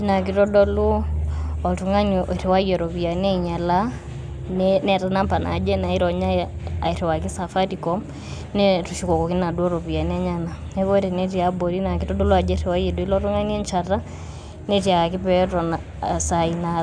naa kitodolu oltung'ani oiriwayie iropiani ainyalaa, neata enumber naaje naironya ariwaki Safaricom netushukoki naduo rupiani enyena. Neaku ore ene tiabori, nake eitodolu ajo eiriwayie duo ilo tung'ani encheta netiakaki peeton isai naara